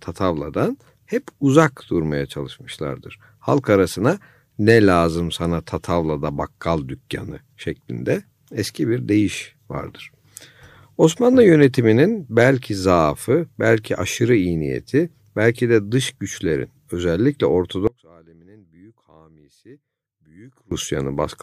Tatavla'dan hep uzak durmaya çalışmışlardır. Halk arasına ne lazım sana Tatavla'da bakkal dükkanı şeklinde eski bir deyiş vardır. Osmanlı yönetiminin belki zaafı, belki aşırı iyi niyeti, belki de dış güçlerin, özellikle Ortodoks Rusya'nın baskıları